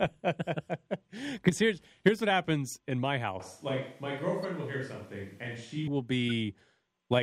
Because here's here's what happens in my house. Like my girlfriend will hear something and she will be like